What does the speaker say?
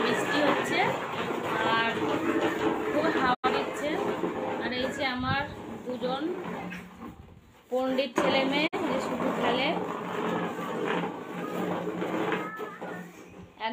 বৃষ্টি হচ্ছে আর খুব হাওয়া দিচ্ছে আর এই যে আমার দুজন পণ্ডিত ছেলে মেয়ে যে শুধু খেলে